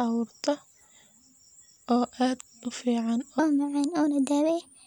laawurto oo ad ufican oo na dawo eh